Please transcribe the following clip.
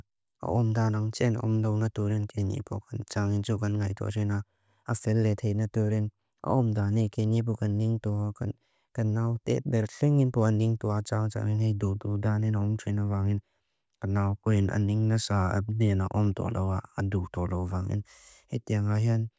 ha om dan'ang tia'n om du na durin kenipo, kan tsa'angin du kan nga'i dua tina, ha fele te na durin, ha om dani kenipo kan ning dua, kan kan na'o te ber tlingin po an ning tua tsa'o tsa'awin hei du du danin om trina vangin, kan na'o kwen an ning na sa'a abdina'o om tua lau'a, ha du tua lau vangin, he tia'a nga'i hia'n